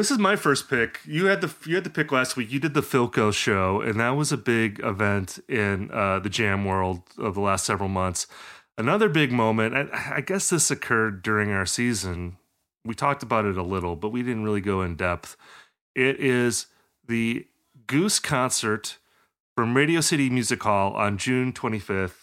this is my first pick. You had the you had the pick last week. You did the Philco show, and that was a big event in uh, the jam world of the last several months. Another big moment. I, I guess this occurred during our season we talked about it a little, but we didn't really go in depth. It is the Goose concert from Radio City Music Hall on June 25th,